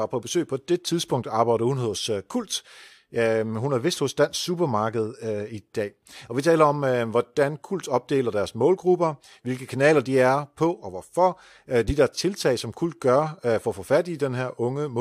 var på besøg på det tidspunkt, arbejder hun hos øh, Kult, Øhm, hun er vist hos Dansk Supermarked øh, i dag. Og vi taler om, øh, hvordan Kult opdeler deres målgrupper, hvilke kanaler de er på og hvorfor. Øh, de der tiltag, som Kult gør øh, for at få fat i den her unge